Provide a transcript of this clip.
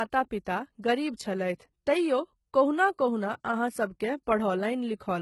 माता पिता गरीब छलथि तैयो केहुना केहुना अहाँसबकेँ पढ़ौलनि लिखौलनि,